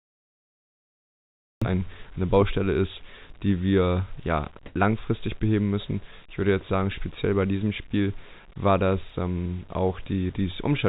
ein, eine Baustelle ist, die wir ja langfristig beheben müssen. Ich würde jetzt sagen, speziell bei diesem Spiel war das ähm, auch die, dieses